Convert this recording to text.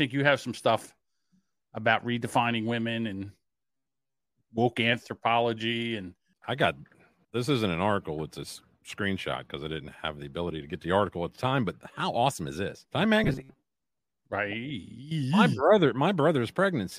think you have some stuff about redefining women and woke anthropology. And I got this isn't an article, it's a screenshot because I didn't have the ability to get the article at the time. But how awesome is this? Time Magazine Right. My brother, my brother's pregnancy